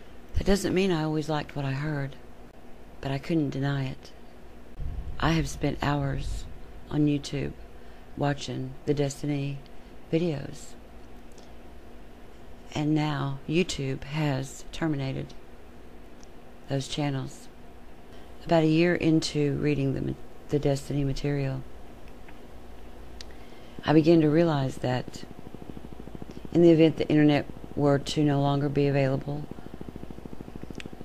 That doesn't mean I always liked what I heard, but I couldn't deny it. I have spent hours on YouTube watching the Desteni videos. And now YouTube has terminated those channels. About a year into reading the, the Desteni material, I began to realize that in the event the internet were to no longer be available,